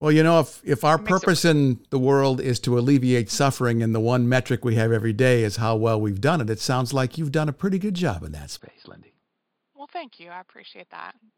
well you know if if our purpose in the world is to alleviate suffering and the one metric we have every day is how well we've done it it sounds like you've done a pretty good job in that space LynDee well thank you i appreciate that